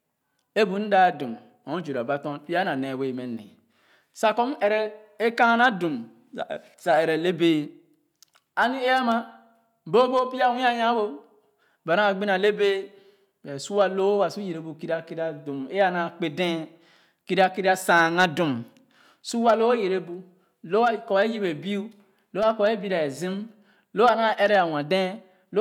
é bu m daa dum nyɔ zura ba tɔr pya na nee bee mɛ ne sa kɔ mɛrɛ é kaana dum sa er sa ɛrɛ le bɛɛ a ni-ee ama boobo pya nwii anya-no ba naa gbi na le bɛɛ ba su loo wa sor yɛrɛ bu dum é a naa kpé déé kera kera saaga dum sor wa loo yɛrɛ bu la a kɔ a yip biu la a kɔ a bira zim lo a naa ɛrɛ a nwa-dee lo